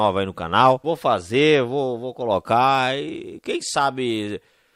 nova aí no canal. Vou fazer, vou, vou colocar e quem sabe